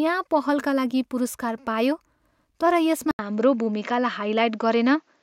पहलका लागि पुरस्कार पायो तर यसमा हाम्रो भूमिकालाई हाइलाइट गरेन